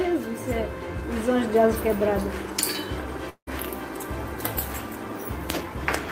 Jesus, se é os anjos de asa quebrada.